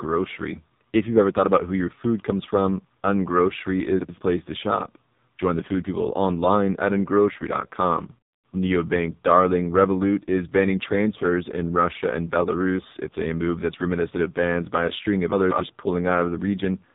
Ungrocery. If you've ever thought about who your food comes from, Ungrocery is the place to shop. Join the food people online at ungrocery.com. Neobank darling Revolut is banning transfers in Russia and Belarus. It's a move that's reminiscent of bans by a string of others pulling out of the region